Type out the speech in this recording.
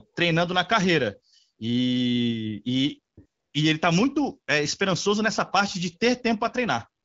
treinando na carreira. E, e, e ele está muito é, esperançoso nessa parte de ter tempo para treinar.